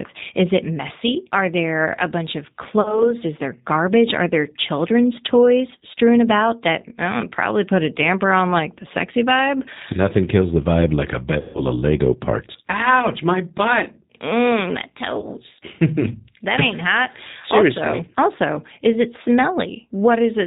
Is it messy? Are there a bunch of clothes? Is there garbage? Are there children's toys strewn about that uh, probably put a damper on like the sexy vibe? Nothing kills the vibe like a bed of Lego parts. Ouch, my butt! mm, my toes. that ain't hot. Seriously. Also, also, is it smelly? What does it